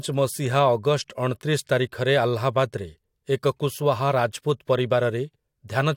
ମସିହା ଅଗଷ୍ଟ ଅଣତିରିଶ ତାରିଖରେ ଆହ୍ଲାବାଦରେ ଏକ କୁଶୱାହା ରାଜପୁତ ପରିବାରରେ